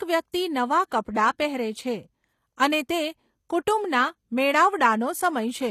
વ્યક્તિ નવા કપડાં પહેરે છે અને તે કુટુંબના મેળાવડાનો સમય છે.